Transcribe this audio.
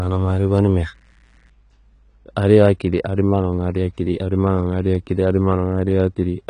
anun adi gonimia adeye akedi adi mananga akedi, adi mananga akedi, adi mananga akedi,